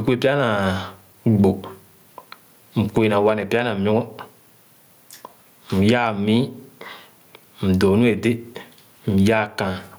kue pya na gbò, m̃ kue na wa ne pya na muogɔ. Myãã mii, mdõõ nu éde, myaa kããn,